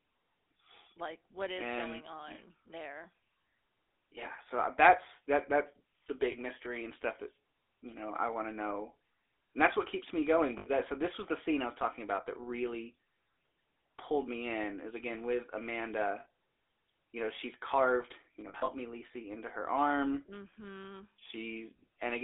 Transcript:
like what is and, going on there yeah, so that's that that's the big mystery and stuff that you know I want to know, and that's what keeps me going. But that so this was the scene I was talking about that really pulled me in is again with Amanda. You know, she's carved, you know, help me, Lisey, into her arm. Mm-hmm. She's and